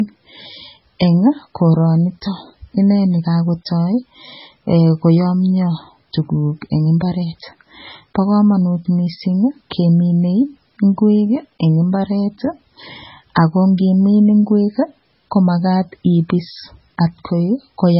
eng koronito ineni kakotoi koyomio tuguuk eng imbaret. Po komonut mising keminei nguek eng imbaret ako ngimin nguek komakat ibis atkoyamat